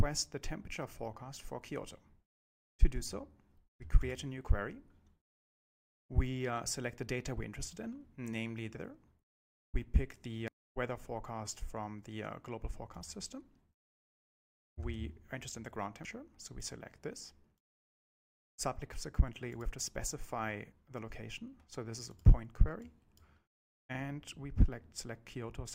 request the temperature forecast for Kyoto. To do so, we create a new query. We uh, select the data we're interested in, namely this weather. We pick the weather forecast from the uh, global forecast system we are interested in the ground temperature, so we select this. Subsequently, we have to specify the location, so this is a point query. And we select, select Kyoto